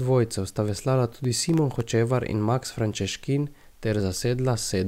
dvojcev sta veslala tudi Simon Hočevar in Maks Frančeškin ter zasedla sedmo